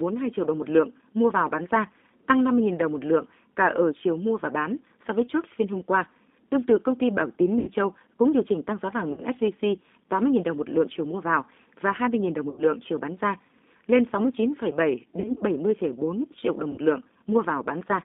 triệu đồng một lượng mua vào bán ra, tăng 50.000 đồng một lượng cả ở chiều mua và bán so với chốt phiên hôm qua. Tương tự, công ty Bảo Tín Châu cũng điều chỉnh tăng giá vàng miếng SJC 80.000 đồng một lượng chiều mua vào và 20.000 đồng một lượng chiều bán ra – lên 69,7 đến 70,4 triệu đồng một lượng mua vào bán ra.